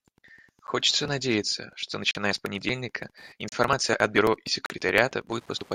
Хочется надеяться, что начиная с понедельника информация от Бюро и секретариата будет поступать